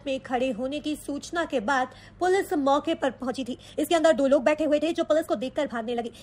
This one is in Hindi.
में खड़े होने की सूचना के बाद पुलिस मौके पर पहुंची थी इसके अंदर दो लोग बैठे हुए थे जो पुलिस को देखकर भागने लगे